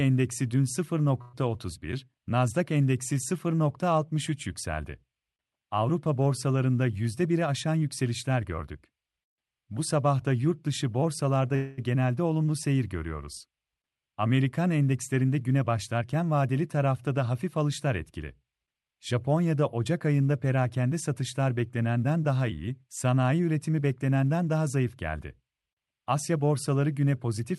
endeksi dün 0.31, Nasdaq endeksi 0.63 yükseldi. Avrupa borsalarında %1'i aşan yükselişler gördük. Bu sabah da yurt dışı borsalarda genelde olumlu seyir görüyoruz. Amerikan endekslerinde güne başlarken vadeli tarafta da hafif alışlar etkili. Japonya'da Ocak ayında perakende satışlar beklenenden daha iyi, sanayi üretimi beklenenden daha zayıf geldi. Asya borsaları güne pozitif